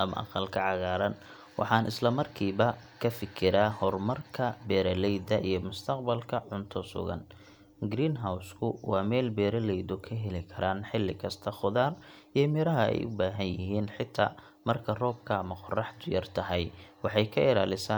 ama aqalka cagaaran, waxaan isla markiiba ka fikiraa horumarka beeraleyda iyo mustaqbalka cunto sugan. Greenhouse ku waa meel beeraleydu ka heli karaan xilli kasta khudaar iyo miraha ay u baahan yihiin, xitaa marka roobka ama qoraxdu yartahay. Waxay ka ilaalisaa